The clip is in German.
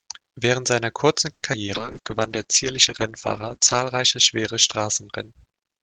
Während seiner kurzen Karriere gewann der zierliche Rennfahrer zahlreiche schwere Straßenrennen.